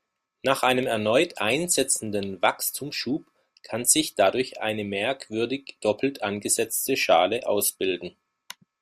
Nach einem erneut einsetzenden Wachstumsschub kann sich dadurch eine merkwürdig doppelt angesetzte Schale ausbilden.